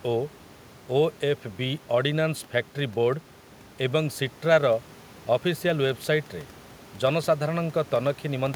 OFB ordnance factory board ଏବଂ ସିଟ୍ରା ର official website ରେ ଜନସାଧାରଣଙ୍କ ତନଖି ନିମନ୍ତେ